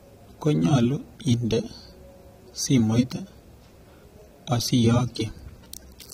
konyolu inde simoit ih asiyokyi